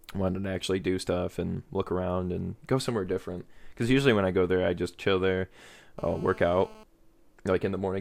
wanted to actually do stuff and look around and go somewhere different. Because usually when I go there, I just chill there, I'll work out. Like in the morning